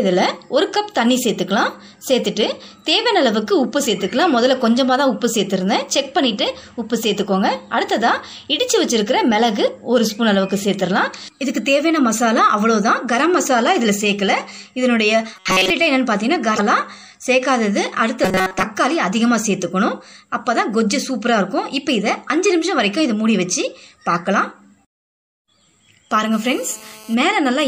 இதில் ஒரு கப் தண்ணி சேர்த்துக்கலாம் சேர்த்துட்டு தேவையான அளவுக்கு உப்பு சேர்த்துக்கலாம் முதல்ல கொஞ்சமாக தான் உப்பு சேர்த்துருந்தேன் செக் பண்ணிவிட்டு உப்பு சேர்த்துக்கோங்க அடுத்ததாக இடித்து வச்சுருக்கிற மிளகு ஒரு ஸ்பூன் அளவுக்கு சேர்த்துடலாம் இதுக்கு தேவையான மசாலா அவ்வளோதான் கரம் மசாலா இதில் சேர்க்கலை இதனுடைய ஹைலைட்டாக என்னென்னு பார்த்தீங்கன்னா கரம் மசாலா சேர்க்காதது அடுத்ததாக தக்காளி அதிகமாக சேர்த்துக்கணும் அப்போ தான் கொஜ்ஜு சூப்பராக இருக்கும் இப்போ இதை அஞ்சு நிமிஷம் வரைக்கும் இதை மூடி வச்சு பார்க்கலாம் பாருங்கள் ஃப்ரெண்ட்ஸ் மேலே நல்லா